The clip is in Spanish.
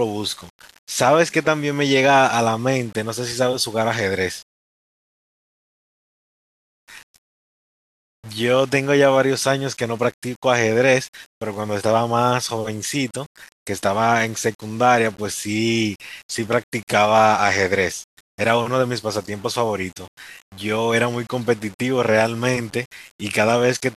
lo busco. ¿Sabes qué también me llega a la mente? No sé si sabes jugar ajedrez. Yo tengo ya varios años que no practico ajedrez, pero cuando estaba más jovencito, que estaba en secundaria, pues sí, sí practicaba ajedrez. Era uno de mis pasatiempos favoritos. Yo era muy competitivo realmente y cada vez que